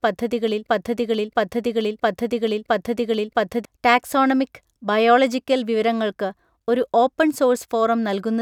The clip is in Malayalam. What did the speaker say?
പദ്ധതികളിൽ ടാക്സോണമിക്, ബയോളജിക്കൽ വിവരങ്ങൾക്ക് ഒരു ഓപ്പൺ സോഴ്സ് ഫോറം